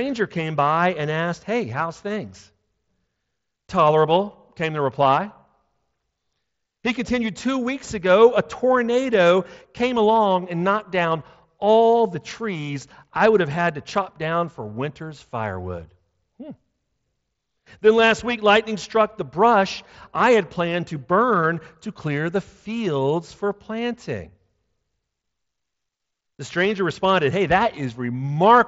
stranger came by and asked, Hey, how's things? Tolerable, came the reply. He continued, Two weeks ago, a tornado came along and knocked down all the trees I would have had to chop down for winter's firewood. Hmm. Then last week, lightning struck the brush I had planned to burn to clear the fields for planting. The stranger responded, Hey, that is remarkable.